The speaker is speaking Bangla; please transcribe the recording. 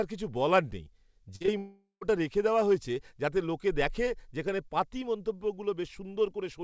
আর কিছু বলার নেই যে এই রেখে দেওয়া হয়েছে যাতে লোকে দেখে, যেখানে পাতি মন্তব্যগুলো বেশ সুন্দর করে